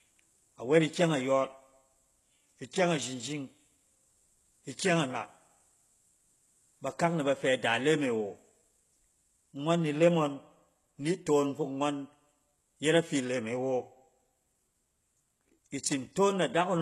Awɛt ikyang ayɔɔt, ikyɛng ajingying, ikyɛng anak bakak nɛba fɛ da ilem e wo. Ngɔn ni ilem ngɔn ni toon fok ngɔn yet afi ilem e ɛ wo. I tsin toon na dakunom